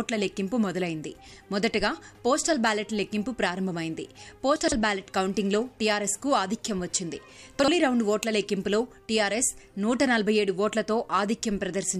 ఓట్ల లెక్కింపు మొదలైంది మొదటగా పోస్టల్ బ్యాలెట్ లెక్కింపు ప్రారంభమైంది పోస్టల్ బ్యాలెట్ కౌంటింగ్లో టీఆర్ఎస్కు ఆధిక్యం వచ్చింది తొలి రౌండ్ ఓట్ల లెక్కింపులో టీఆర్ఎస్ నూట నలభై ఏడు ఓట్లతో ఆధిక్యం ప్రదర్శించింది